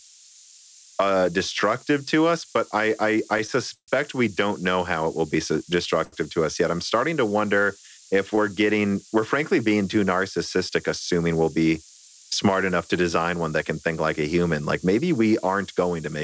uh, destructive to us, but I, I, I suspect we don't know how it will be so destructive to us yet. I'm starting to wonder if we're getting we're frankly being too narcissistic, assuming we'll be smart enough to design one that can think like a human. Like maybe we aren't going to make